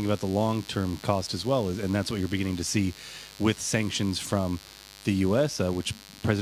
about the long term cost as well. And that's what you're beginning to see with sanctions from the U.S., uh, which President